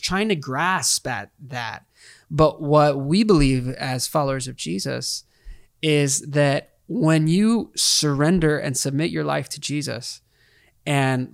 trying to grasp at that. But what we believe as followers of Jesus is that when you surrender and submit your life to Jesus, and